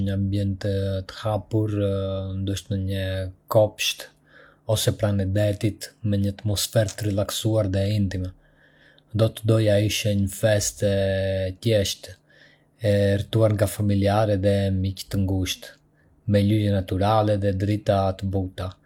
një ambient të hapur, ndoshta në një kopsht ose pranë detit, me një atmosferë të relaksuar dhe intime. Do të doja të ishte një festë e thjeshtë, e rrethuar nga familjarë dhe miq të ngushtë, me lule natyrale dhe drita të buta